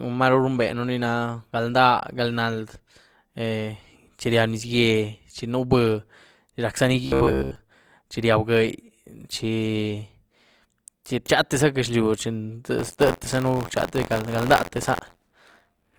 maru rumbeën ni nah galndah, galdnaldh, chi ríab nyisye, chi nu bî, chi rac' zaní gyiehbî, chi ríab giëi, chi chi rchateza gaxliú, chi rdeit'zanu galdáteza.